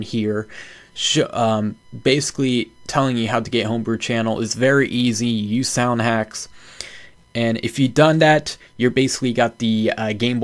here sh- um, basically telling you how to get homebrew channel is very easy. You use Soundhax. And if you've done that, you're basically got the uh, Game